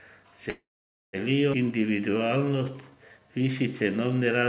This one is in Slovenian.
Želijo individualnost, višji cenovni